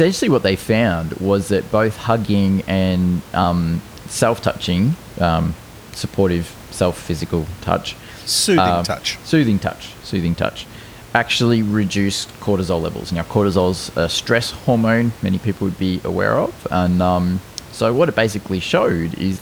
essentially, what they found was that both hugging and um, self-touching, um, supportive self-physical touch, soothing um, touch, soothing touch, soothing touch, actually reduced cortisol levels. Now, cortisol's a stress hormone. Many people would be aware of, and um, so, what it basically showed is